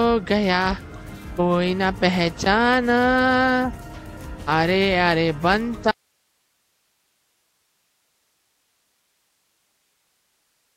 गया कोई ना पहचाना अरे अरे बनता आहा